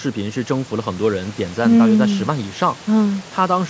视频是征服了很多人，点赞大约在十万以上。嗯，他当